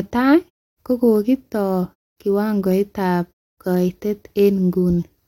Netai, kokokiton kiwagoitab kaitet eng nguni